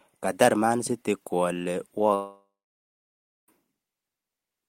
Katar man city ko alei walker